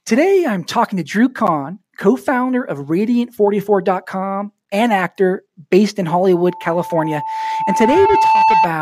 Today, I'm talking to Drew Cohn, co founder of Radiant44.com and actor based in Hollywood, California. And today, we talk about